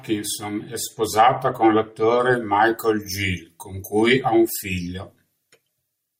Atkinson è sposata con l'attore Michael Gill, con cui ha un figlio.